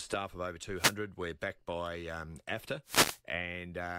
staff of over 200. We're backed by um, AFTA, and uh,